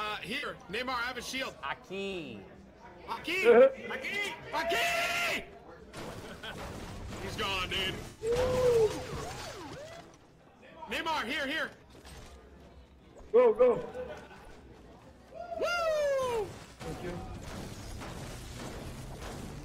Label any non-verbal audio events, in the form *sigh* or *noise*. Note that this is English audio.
Uh, here, Neymar, I have a shield. Aki. Aki! *laughs* Aki! Aki! *laughs* He's gone, dude. Neymar, here, here. Go, go.